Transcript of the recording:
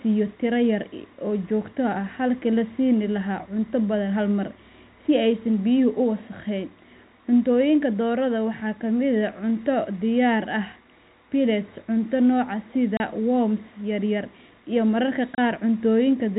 siiyo tira yar oo joogto ah halka la siini lahaa cunto badan hal mar. Si aysan biyuhu u wasakheyn cuntooyinka dorrada waxaa kamid eh cunto diyaar ah, pellets cunto nooca sida warms yaryar iyo mararka qaar cuntooyinka